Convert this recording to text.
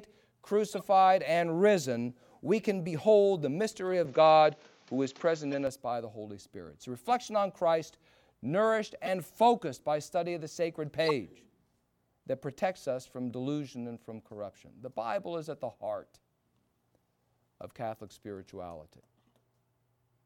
crucified, and risen, we can behold the mystery of God who is present in us by the Holy Spirit. So, reflection on Christ nourished and focused by study of the sacred page that protects us from delusion and from corruption. The Bible is at the heart of Catholic spirituality.